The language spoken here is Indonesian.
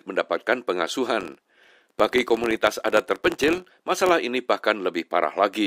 mendapatkan pengasuhan. Bagi komunitas adat terpencil, masalah ini bahkan lebih parah lagi.